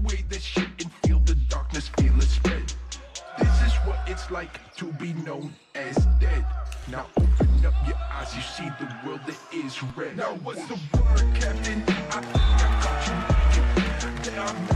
away the shit and feel the darkness, feel it spread. This is what it's like to be known as dead. Now open up your eyes, you see the world that is red. Now what's the word, Captain? I think I got you. Now